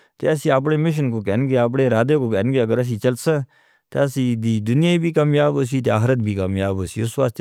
تو اسیں اپنے مشن کو کہیں گے اپنے ارادے کو کہیں گے۔ اگر اسیں چل سکھ تاں اس دنیا بھی کامیاب ہو سکھ تاں آخرت بھی کامیاب ہو سکھ تاں اس واسطے